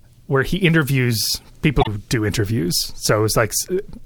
where he interviews people who do interviews. So it's like